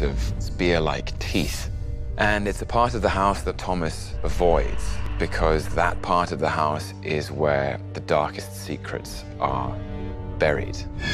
of spear-like teeth. And it's a part of the house that Thomas avoids because that part of the house is where the darkest secrets are buried.